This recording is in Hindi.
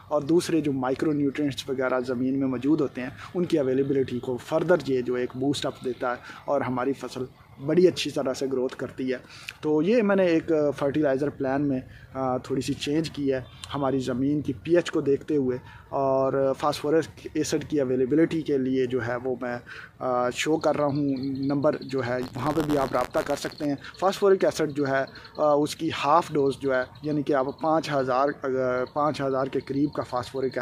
और दूसरे जो माइक्रो न्यूट्रेंट्स वगैरह ज़मीन में मौजूद होते हैं उनकी अवेलेबिलिटी को फर्दर ये जो एक बूस्ट अप देता है और हमारी फसल बड़ी अच्छी तरह से ग्रोथ करती है तो ये मैंने एक फर्टिलाइज़र प्लान में थोड़ी सी चेंज की है हमारी ज़मीन की पीएच को देखते हुए और फास्फोरस एसड की अवेलेबिलिटी के लिए जो है वो मैं शो कर रहा हूँ नंबर जो है वहाँ पे भी आप रबता कर सकते हैं फास्फोरिक एसड जो है उसकी हाफ़ डोज़ जो है यानी कि आप पाँच हज़ार पाँच हज़ार के करीब का फास्फोरिक